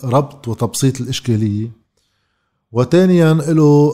ربط وتبسيط الاشكاليه وثانيا له